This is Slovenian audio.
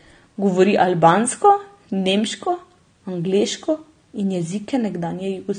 Govori albansko, nemško, angleško in jezike nekdanje